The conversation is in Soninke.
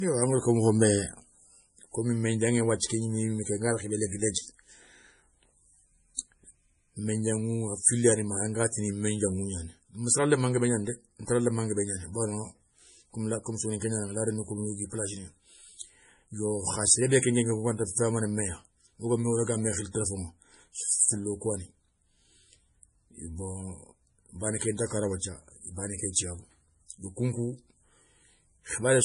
Yo angada ko mokhon bé komi médianŋé wathia ké gnimé ké nga ké rékhé bé lenki, lenki, méndiaŋou fili yani makha nga tou nanti mendiaŋou gnani, massala léma nguébé gnani dé, ntara léma nguébé gnani bawoni, kome soninké gnani laada ni kouni i plassi gna, yo kha séré bé nguéni wokou ganta famana méya, wogama mé wori woga mé khili téléfo, filo kou yani, bané kéya dakarou wathia bané kéya tiyabou bon kounkou khibaré